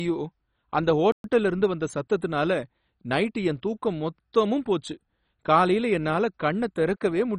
ஐயோ! அந்த ஹோட்டல்ல இருந்த வந்த சத்தத்துனால நைட் என் தூக்கம் மொத்தமும் போச்சு, காலைல என்னால கண்ண தெறக்கவே